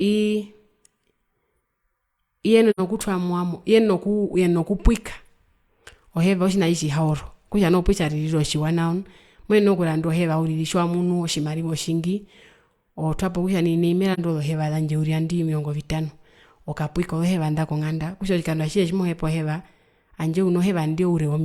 iii iyenena okutwamewa iyenena okukuu okuu uyenena okupwika, oheva otjina tjitjihaoro okutja oputjaririra otjiwa nao nu? Moyenene okuranda oheva uriri tjiwamunu otjimariva otjingi otwapo kutja nai meranda ozoheva zandje nadii omirongo vitano okkapwika ozoheva nda konganda okutja otjikando atjihe tjimohepa oheva tjandje uno heva nandae oure